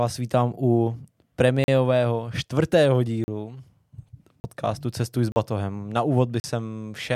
vás vítám u premiérového čtvrtého dílu podcastu Cestuj s batohem. Na úvod bych sem všem